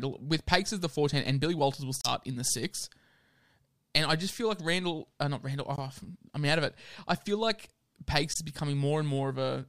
Randall, with Pakes as the 14, and Billy Walters will start in the six. And I just feel like Randall, uh, not Randall, oh, I'm out of it. I feel like Pakes is becoming more and more of a,